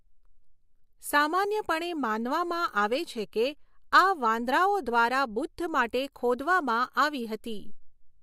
સામાન્યપણે માનવામાં આવે છે કે આ વાંદરાઓ દ્વારા બુદ્ધ માટે ખોદવામાં આવી હતી.